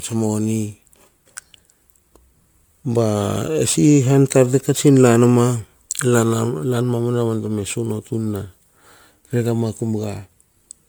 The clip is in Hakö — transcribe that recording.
moni ba esi han tar te katsin lanma. lan mamana ban teme suno tunna trega makum ga